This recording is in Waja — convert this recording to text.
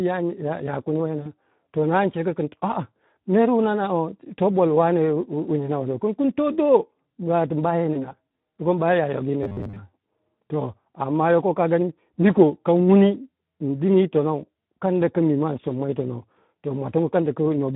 yakundi wei nah yo nor an chegu kun kumi toh bole wane kun tun doh mboya ninga yoko mbaya ya youh gi neru nya toh yauko kagani miko can wuni indingi yitonou kan fo ku mi mua soma yitonou in muatingoi kanda ki no